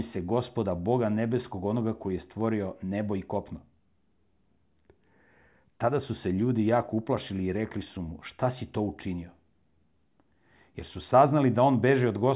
se gospoda Boga nebeskog onoga koji je stvorio nebo i kopno. Tada su se ljudi jako uplašili i rekli su mu, šta si to učinio? jer su saznali da on beže od